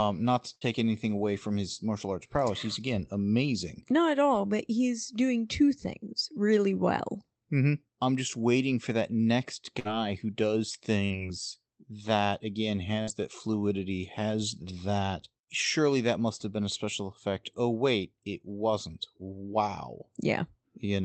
Um, not to take anything away from his martial arts prowess, he's again amazing. Not at all, but he's doing two things really well. Mm-hmm. I'm just waiting for that next guy who does things that again has that fluidity, has that. Surely that must have been a special effect. Oh wait, it wasn't. Wow. Yeah. You